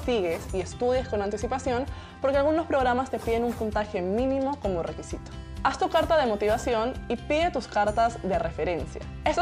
investigues y estudies con anticipación porque algunos programas te piden un puntaje mínimo como requisito. Haz tu carta de motivación y pide tus cartas de referencia. Estas